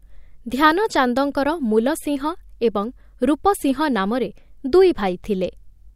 ଧ୍ୟାନଚାନ୍ଦଙ୍କର ମୂଲ ସିଂହ ଏବଂ ରୂପ ସିଂହ ନାମରେ ଦୁଇ ଭାଇ ଥିଲେ